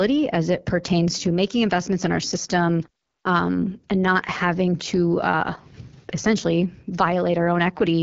as it pertains to making investments in our system um, and not having to uh, essentially violate our own equity